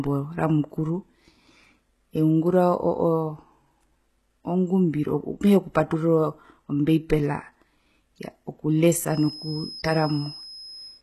membo ra mukuru eungura oo oo ongumbiro mehee okupaturura oo ombeipela iyaa okulesa nokutaramo,